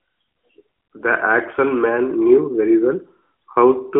The action man knew very well how